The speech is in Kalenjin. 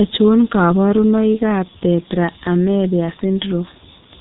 achon kabarunaik ab Tetra amelia syndrome ?